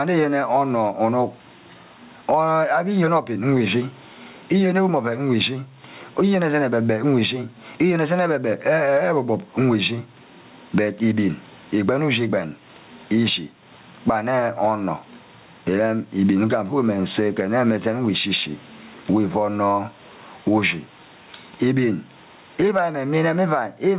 nte onor unuck, ami yen obin ngwu ushi uyen mmor aven ugu ushi, ugen esen egbe-gbe ugu ushi, ugen esene ebob-bob ugu ushi but ebin uben-ushi-ugben eshi gba ana ke onok, irem ebin nka mvuck mme nne nsah ke esene nwor eshi-shi, wu iforno ushi, ebin evai mme, mme eneme evia,